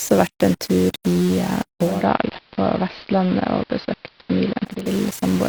også vært en tur i Årdal, på Vestlandet, og besøkt familien til samboeren